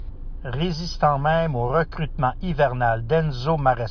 Résistant même au recrutement hivernal d'Enzo Maresca